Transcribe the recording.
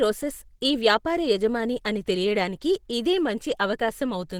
Rosen ఈ వ్యాపార యజమాని అని తెలియడానికి ఇదే మంచి అవకాశం అవుతుంది.